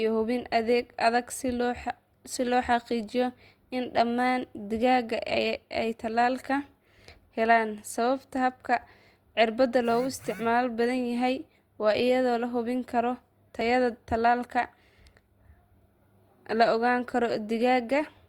iyo hubin adag si loo xaqiijiyo in dhammaan digaagga ay tallaalka helaan. Sababta habka cirbadda loogu isticmaal badan yahay waa iyadoo la hubin karo tayada tallaalka, la